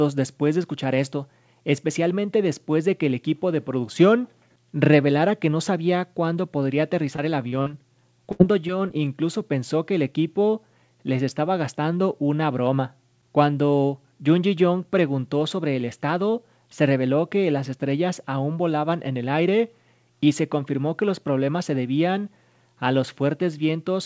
después de escuchar esto, especialmente después de que el equipo de producción revelara que no sabía cuándo podría aterrizar el avión, cuando John incluso pensó que el equipo les estaba gastando una broma. Cuando Junji jong preguntó sobre el estado se reveló que las estrellas aún volaban en el aire y se confirmó que los problemas se debían a los fuertes vientos